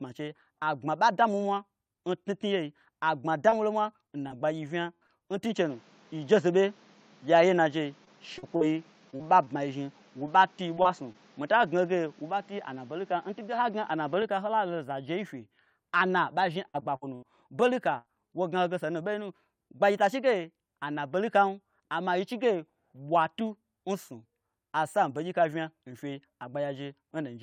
apma nchei agbma ɓa dami nmwa ntnutnu yei agbma damilo mwa nna gbagyi vnya ntun chenu yijezebe yaye nnajei shekwoyi woba bmayizhni woɓa tuibwa nsnu mita gna hoge woba tui anabalikam ntunge n hagna anabalika holalo zajei fye ana bazhni agbakwunu balika wo gnahoge so nu nɓei nu gbagyi ta chige anabalikan amma yi chige ɓwatu nsnu asambegyika vnya nfyei agbagyiaje n